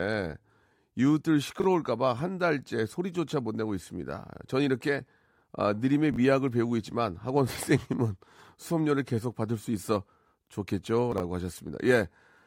이웃들 시끄러울까봐 한 달째 소리조차 못 내고 있습니다. 전 이렇게 아, 느림의 미학을 배우고 있지만 학원 선생님은 수업료를 계속 받을 수 있어 좋겠죠라고 하셨습니다. 예,